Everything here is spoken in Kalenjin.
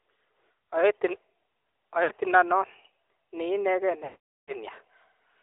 Oet inano ni inegen Tanzania,